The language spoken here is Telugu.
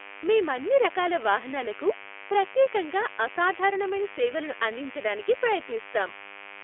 మేం అన్ని రకాల వాహనాలకు ప్రత్యేకంగా అసాధారణమైన సేవలను అందించడానికి ప్రయత్నిస్తాం.